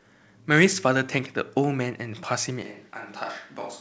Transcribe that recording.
Mary's father thanked the old man and passed him an untouched box of